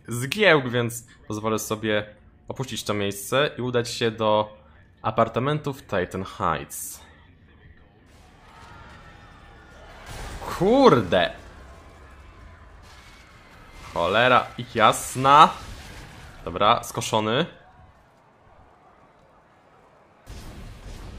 zgiełk, więc pozwolę sobie opuścić to miejsce i udać się do apartamentów Titan Heights. Kurde! Cholera jasna! Dobra, skoszony.